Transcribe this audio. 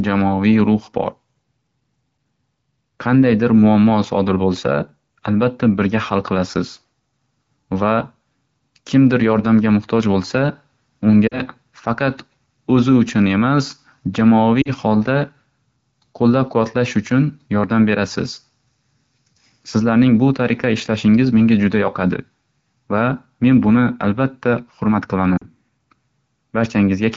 jamoaviy ruh bor. Qandaydir muammo sodir bo'lsa, albatda birga hal qilasiz. Va kimdir yordamga muxtoj bo'lsa, unga faqat o'zi uchun emas, jamoaviy holda qo'llab quvatlash uchun yordam berasiz. Sizlarning bu tariqa ishlashingiz menda juda yoqadi va men buni albatda hurmat qilaman. Barchangizga